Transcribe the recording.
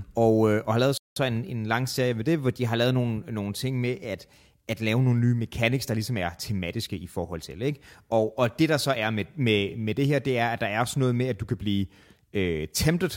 Og, øh, og har lavet så en, en lang serie med det, hvor de har lavet nogle, nogle ting med, at at lave nogle nye mechanics, der ligesom er tematiske i forhold til. Ikke? Og, og det, der så er med, med, med det her, det er, at der er sådan noget med, at du kan blive øh, tempted